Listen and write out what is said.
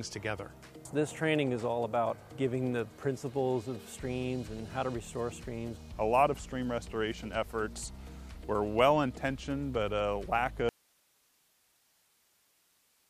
together. This training is all about giving the principles of streams and how to restore streams. A lot of stream restoration efforts were well-intentioned, but a lack